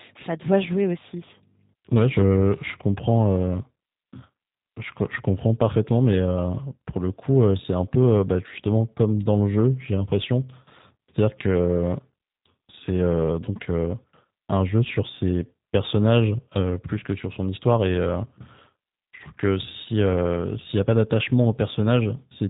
ça doit jouer aussi. Ouais, je, je comprends. Euh, je, comprends parfaitement, mais pour le coup, c'est un peu bah, justement comme dans le jeu, j'ai l'impression. C'est-à-dire que c'est donc un jeu sur ses personnages plus que sur son histoire et trouve que si euh, s'il n'y a pas d'attachement au personnage, c'est